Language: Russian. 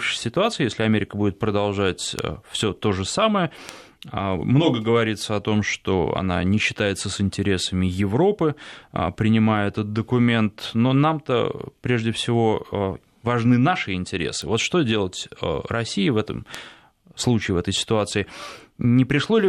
ситуации, если Америка будет продолжать э, все то же самое, а, много говорится о том, что она не считается с интересами Европы, а, принимая этот документ, но нам-то прежде всего а, важны наши интересы. Вот что делать России в этом случае, в этой ситуации? Не пришло ли